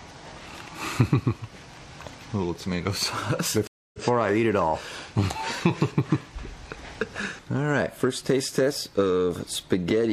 A little tomato sauce. Before I eat it all. all right, first taste test of spaghetti